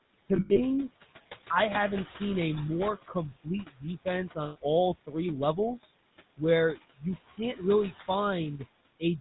To me, I haven't seen a more complete defense on all three levels where you can't really find a